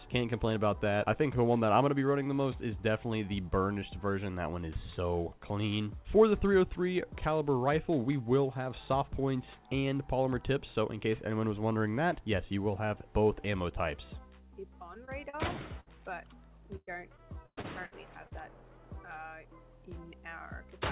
Can't complain about that. I think the one that I'm going to be running the most is definitely the burnished finished version. That one is so clean. For the 303 caliber rifle, we will have soft points and polymer tips. So in case anyone was wondering that, yes, you will have both ammo types. It's on radar, but we don't currently have that uh, in our